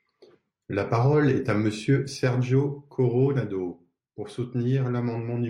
La parole est à Monsieur Sergio Coronado, pour soutenir l’amendement